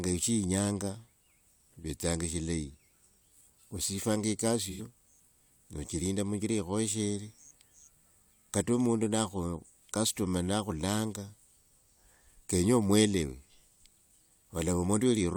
e she inyanga shivetsanga shilayi. Osifanga e kasi yoo, ochirinda mu injira ikhoeshere, kata omundu nakhwa, customer nakhulanga kenya omwelewe, olava mundu we liruma